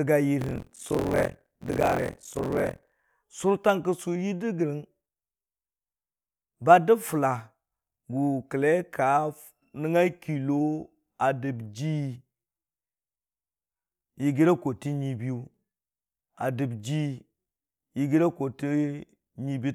Dəgga yiir hən sʊrre, sʊrtang kə sʊr yiirhən gərəng ba dəb fʊla, gʊ kəlle ka nəngnga kɨllo a dəb jiyi yiyira kootə nyiibiiyʊ, a jii yɨgira kootə nyiibiiyʊ, a jii yirgira kootə nyiibii